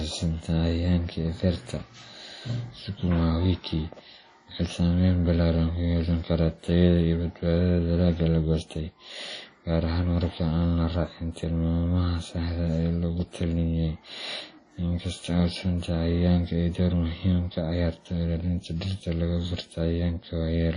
sunta cayayaanka ee beerta sukuma wiki wuxuu saameyn ballaaran ku yeelan karaa tayada iyo badbaadada dalagga la goostay, gaar ahaan marka aan la raacin tilmaamaha saxda ah ee lagu taliyay. Inkasta oo sunta cayayaanka ay door muhiim ah ka ciyaarto ilaalinta dhirta laga beerto cayayaanka